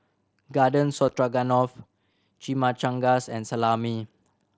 Garden Stroganoff Chimichangas and Salami